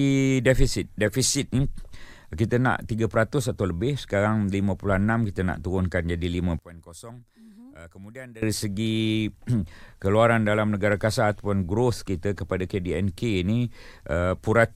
segi defisit. Defisit ni kita nak 3% atau lebih sekarang 56 kita nak turunkan jadi 5.0 mm-hmm. uh, kemudian dari segi keluaran dalam negara kasar ataupun growth kita kepada KDNK ini uh, ah, purata